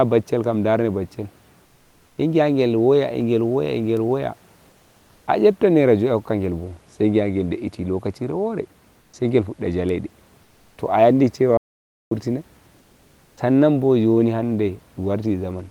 baccel sai giya eh gel woya eh gel woya ah yepta naira joi ah hokka gelbo sai giya gel deetti lokaci re wore sai gel fuɗɗa jaleɗe toh a andi cewa gurtinai sannan bo joni hande warti zaman